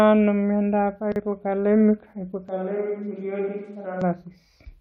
ano miondap hypokalemic hypokalemic periodic paralysis?